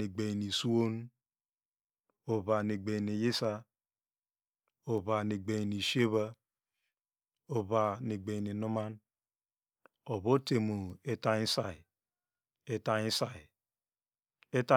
egbem nu iswon uva nu egbem nu iyisa uva nu egbem nu isheva uva nu egbem nu inuman ovu ote mu itany isai itany isai itany